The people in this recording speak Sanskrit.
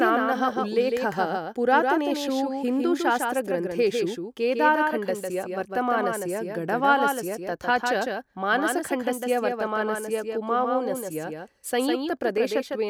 नाम्नः उल्लेखः पुरातनेषु हिन्दूशास्त्रग्रन्थेषु केदारखण्डस्य वर्तमानस्य गढ़वालस्य तथा च मानसखण्डस्य वर्तमानस्य कुमावूनस्य संयुक्तप्रदेशत्वेन